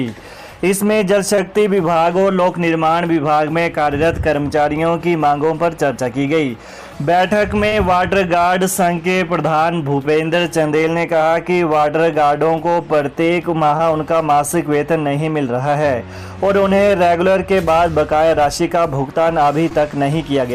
इसमें जल शक्ति विभाग और लोक निर्माण विभाग में कार्यरत कर्मचारियों की मांगों पर चर्चा की गई बैठक में वाटर गार्ड संघ के प्रधान भूपेंद्र चंदेल ने कहा कि वाटर गार्डों को प्रत्येक माह उनका मासिक वेतन नहीं मिल रहा है और उन्हें रेगुलर के बाद बकाया राशि का भुगतान अभी तक नहीं किया गया